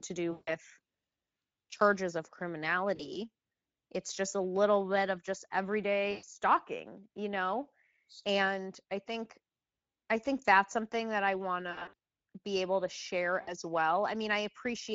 to do charges of criminality it's just a little bit of just everyday stalking you know and i think i think that's something that i want to be able to share as well i mean i appreciate